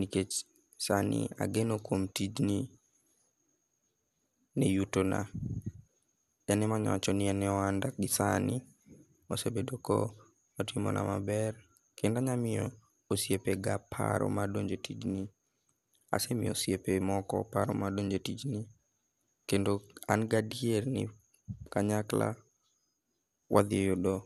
nikech sani ageno kuom tijni ni yutona. En ema anyalo wacho ni en e ohanda gi sani. Osebedo ka otimona maber kendo onyalo miyo osiepega paro ma donjo e tijni. Asemiyo osiepe moko paro mar donjo e tijni, kendo an gi adier ni kanyakla wadhi yudo